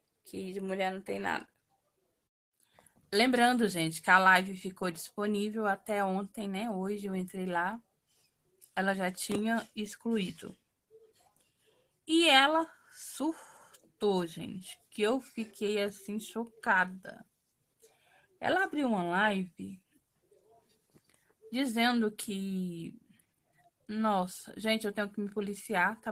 que de mulher não tem nada. Lembrando, gente, que a live ficou disponível até ontem, né? Hoje eu entrei lá ela já tinha excluído. E ela surtou, gente, que eu fiquei assim chocada. Ela abriu uma live dizendo que nossa, gente, eu tenho que me policiar, tá